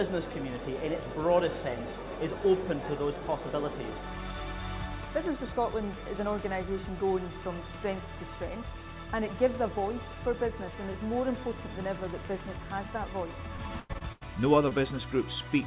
business community, in its broadest sense, is open to those possibilities. Business for Scotland is an organisation going from strength to strength and it gives a voice for business and it's more important than ever that business has that voice. No other business group speaks